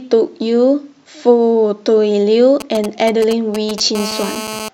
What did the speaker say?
Tuck Yew Foo Tui Liew and Adelene Wee Chin Suan